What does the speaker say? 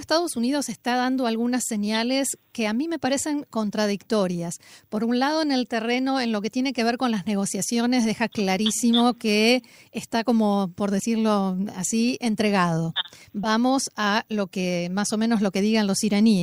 Estados Unidos está dando algunas señales que a mí me parecen contradictorias. Por un lado, en el terreno, en lo que tiene que ver con las negociaciones, deja clarísimo que está como, por decirlo así, entregado. Vamos a lo que más o menos lo que digan los iraníes.